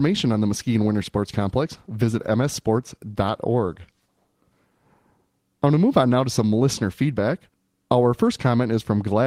information on the Muskegon Winter Sports Complex, visit mssports.org. I'm going to move on now to some listener feedback. Our first comment is from Gladys